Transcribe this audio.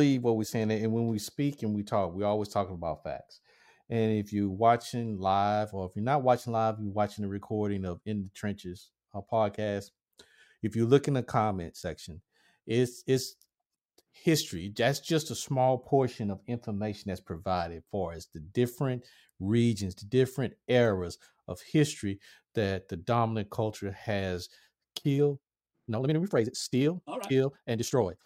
believe what we're saying, and when we speak and we talk, we're always talking about facts. And if you're watching live, or if you're not watching live, you're watching the recording of In the Trenches, podcast. If you look in the comment section, it's it's history. That's just a small portion of information that's provided for us. The different regions, the different eras of history that the dominant culture has killed, no, let me rephrase it, steal, All right. kill, and destroy